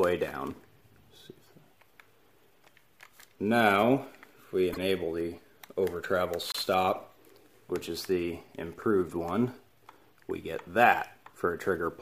way down. Now, if we enable the over travel stop, which is the improved one, we get that for a trigger